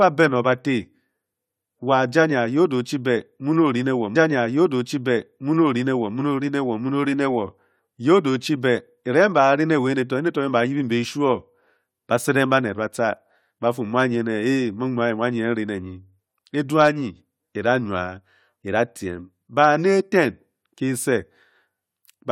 ben o ba tye wo a-ja nya, ye o doh chi bah, muon o-ri ne wo, muon o-rine wo muon o-rine wo, Ye o doh chi bak. erenghe mmbe bá ri ne wo ene to ke mmbe bá yibingh beshuo ba sadenghe baned batca ba fu mu anyin ene a-muong mu anyin, mu anyin ne ri ne nyi. Edu anyin e-da nuah eda tiem, baneten kese